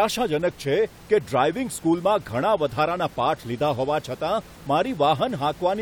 નિરાશાજનક છે કે ડ્રાઇવિંગ સ્કૂલમાં ઘણા વધારાના પાઠ લીધા હોવા છતાં, મારી વાહન હાંકવાની